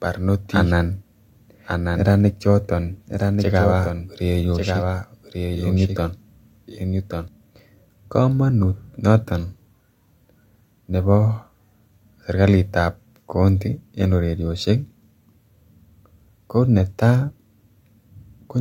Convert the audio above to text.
barnotik anan neranik choton che kabaa ureriosiek en yuton. Komonut noton nebo serkalit kounti en ureriosiek ii ko netaa